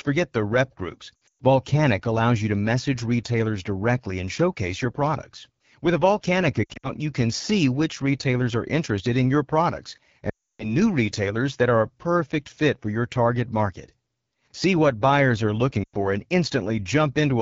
forget the rep groups. Volcanic allows you to message retailers directly and showcase your products. With a Volcanic account, you can see which retailers are interested in your products and new retailers that are a perfect fit for your target market. See what buyers are looking for and instantly jump into